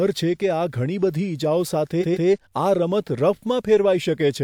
ડર છે કે આ ઘણી બધી ઈજાઓ સાથે આ રમત રફમાં ફેરવાઈ શકે છે.